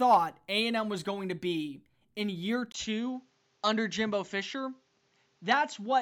thought A&M was going to be in year 2 under Jimbo Fisher, that's what